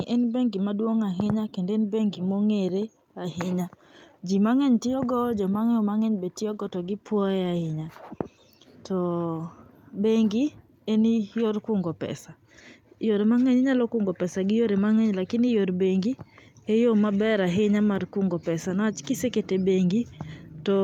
en bengi maduong ahinya kendo en bengi mongere ahinya. Jii mangeny tiyo go ,joma angeyo maber be tiyo go to gipuoye ahinya. To bengi en yor kungo pesa, yore mangeny ,inyalo kuongo pesa gi yore mangeny lakini yor bengi e yoo maber ahinya mar kungo pesa niwach kiseketo e bengi